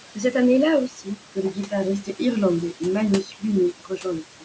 C'est cette année-là aussi que le guitariste irlandais Manus Lunny rejoint le groupe.